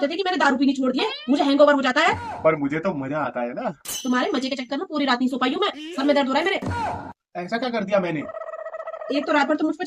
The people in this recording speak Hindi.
सकते थे कि मैंने दारू पीनी छोड़ दिए मुझे हैंगओवर हो जाता है पर मुझे तो मजा आता है ना तुम्हारे मजे के चक्कर में पूरी रात नहीं सो पाई हूँ मैं सर में दर्द हो रहा है मेरे ऐसा क्या कर दिया मैंने एक तो रात भर तुम मुझ पर